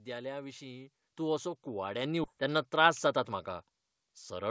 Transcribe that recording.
म्हाविद्यालयाविशीं तूं असो कुवाड्यांनी तेन्ना त्रास जातात म्हाका. सरळ